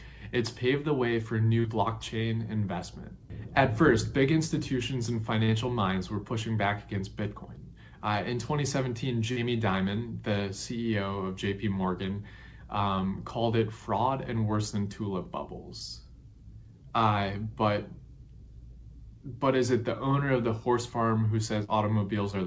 It's paved the way for new blockchain investment. At first, big institutions and financial minds were pushing back against Bitcoin. Uh, in 2017, Jamie Dimon, the CEO of JP Morgan, um, called it fraud and worse than tulip bubbles. Uh, but but is it the owner of the horse farm who says automobiles are